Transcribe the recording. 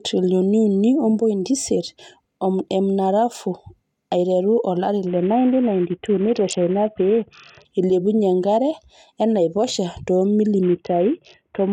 trillioni uni ompointi isiet emnarafu aiteru olari le 1992,neitosha ina pee eilepunye enkare enaiposha too milimitai tomon